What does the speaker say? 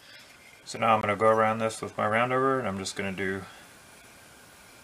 So now I'm going to go around this with my round over and I'm just going to do